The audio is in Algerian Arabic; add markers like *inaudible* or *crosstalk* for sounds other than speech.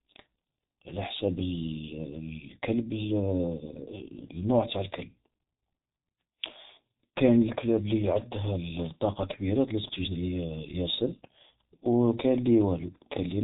*hesitation* على حساب ال *hesitation* الكلب ال *hesitation* النوع تاع الكلب، كاين الكلاب لي عدها الطاقة كبيرة لازم تجري ي-ياسر وكاين لي والو، كاين اللي